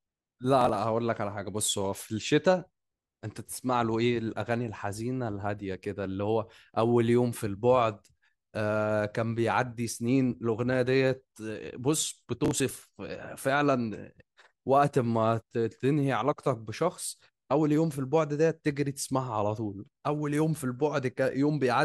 لا لا هقول لك على حاجة بص هو في الشتاء أنت تسمع له إيه الأغاني الحزينة الهادية كده اللي هو أول يوم في البعد آه كان بيعدي سنين الأغنية ديت آه، بص بتوصف آه، فعلا وقت ما ت- تنهي علاقتك بشخص اول يوم في البعد ده تجري تسمعها على طول اول يوم في البعد ك- يوم بيعدي